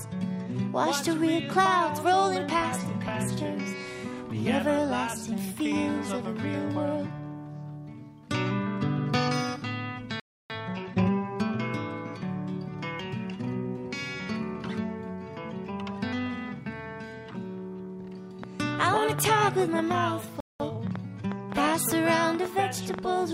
watch the real clouds rolling past the pastures, the everlasting fields of a real world. I wanna talk with my mouth full. Pass around the vegetables